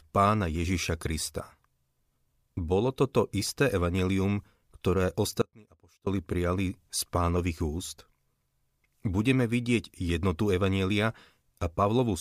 pána Ježiša Krista. Bolo toto isté evanílium, ktoré ostatní apoštoli prijali z pánových úst? Budeme vidieť jednotu evanielia a Pavlovú